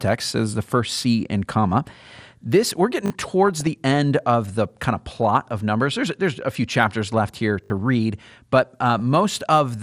context as the first C in comma. This we're getting towards the end of the kind of plot of Numbers. There's there's a few chapters left here to read, but uh, most of